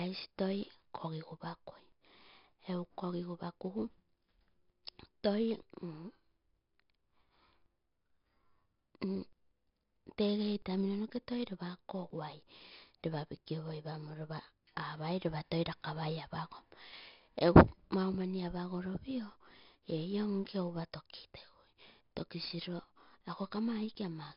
rice toi kogigupa kui. Egu kogigupa kugu toi, tegee itamino noke toi ropa ako oguai pikiopoi paigu apai ropa toi rakapai apagom. Egu mauneani apagoropio ee iom nke upaa tokitegui, tokisino ako amo aike ama